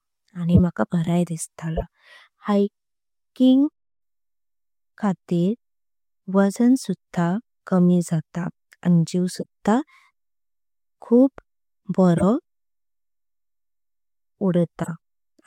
बरा दिसता। हायकिंग गे खातीर वजन सुधा। कमी जाता आणि जीव सुधा बरो उठता।